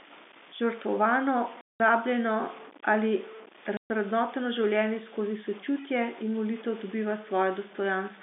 Žrtvovano, pozabljeno ali razvrednoteno življenje skozi sočutje in molitev dobiva svoje dostojanstvo.